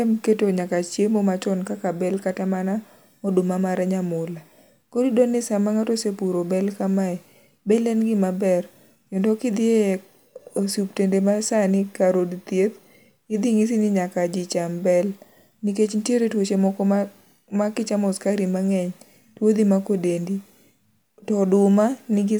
keto chiemo machon kaka bel kata mana oduma mar nyamula. Koro iyudo ni sama ng'ato osepuro bel kamae, bel en gima ber kendo ka idhi e osiptende ma sani kar od thieth idhi nyisi ni nyaka ji cham bel. Nikech nitiere tuoche moko ma ma kichamo sikari mang'eny, tuo dhi mako dendi. To oduma nigi